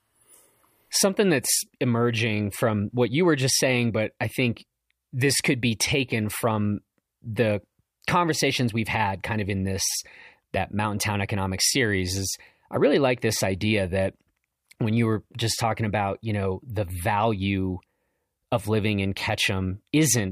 Something that's emerging from what you were just saying, but I think this could be taken from the conversations we've had kind of in this that mountain town economics series is I really like this idea that when you were just talking about, you know, the value of living in Ketchum isn't